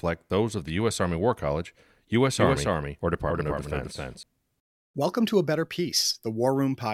reflect those of the U.S. Army War College, U.S. Army, or Department of Defense. Welcome to A Better Peace, the War Room